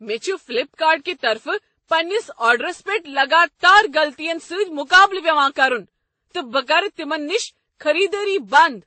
مےٚ چھُ فلیپکارٹ کہ طرفہٕ پننس آرڈرس پیٹھ لگاتار غلطین سۭتۍ مقابلہٕ پیوان کرُن تہٕ بہٕ کرٕ تمن نشہ خریدٲری بنٛد۔